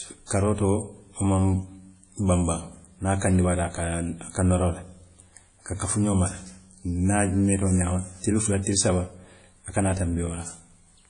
karootoo a maŋ banbaŋ niŋ a kandi baata, a ka noro le, a ka kafu ñooma le ni ŋ a meeta wo ñaama, tili fula, tili saba, a kana tanbi wo la